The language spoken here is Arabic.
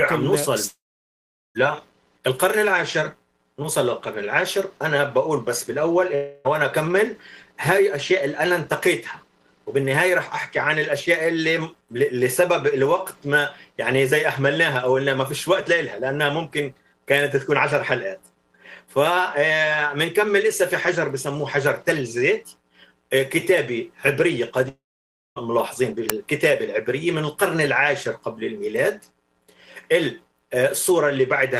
عم نوصل سريع الرب للقرن العاشر نوصل للقرن العاشر انا بقول بس بالاول انه وانا اكمل هاي اشياء اللي انا انتقيتها وبالنهايه راح احكي عن الاشياء اللي لسبب الوقت ما يعني زي اهملناها او اللي ما فيش وقت لها لانها ممكن كانت تكون عشر حلقات فمنكمل آه، لسه في حجر بسموه حجر تل زيت آه، كتابي عبرية قديم ملاحظين بالكتابة العبرية من القرن العاشر قبل الميلاد الصورة اللي بعدها